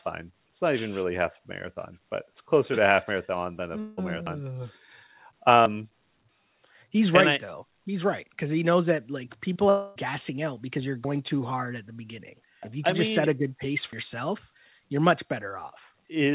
fine. It's not even really half marathon, but it's closer to half marathon than a marathon. Uh. Um, he's right I, though. He's right because he knows that like people gassing out because you're going too hard at the beginning. If you can I just mean, set a good pace for yourself, you're much better off. Is